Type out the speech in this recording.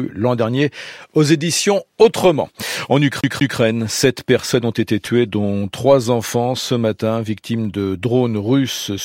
l'an dernier aux éditions Autrement. En Ukraine, sept personnes ont été tuées, dont trois enfants ce matin, victimes de drones russes